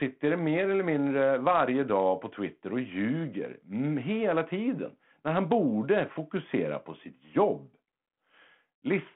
sitter mer eller mindre varje dag på Twitter och ljuger. Hela tiden. När han borde fokusera på sitt jobb. Listan